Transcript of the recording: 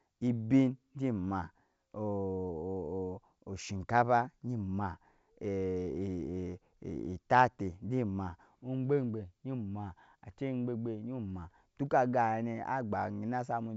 ebin gima oshinkafa enyi ma etatɛ jima ogbengbe enyi ma acɛi gbeigbe enyi ma duka agai ne agba enyina samu